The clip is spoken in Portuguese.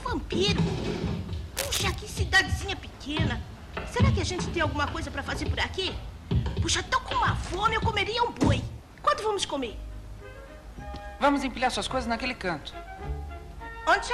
vampiro. Puxa, que cidadezinha pequena. Será que a gente tem alguma coisa para fazer por aqui? Puxa, tô com uma fome, eu comeria um boi. Quando vamos comer? Vamos empilhar suas coisas naquele canto. Onde